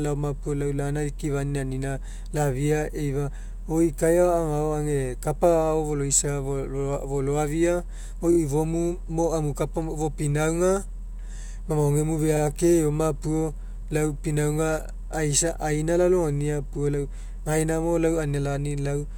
laoma puo lau ikifa ninianina lafia eifa oi kai agao ega kapa agao foloisa folo afoloafia oi ifomu mo kapamo fopinauga. Mamaogemu feake eoma puo lau pinauga aisa aina lalogonia puo gaina mo anina lani lau